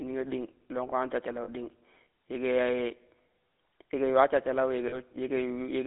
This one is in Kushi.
niye ding, longku an shashshalau ding ye- ge-ya- ye- ye- ge yuwa shashshalau ye- ge- yu- ge- ye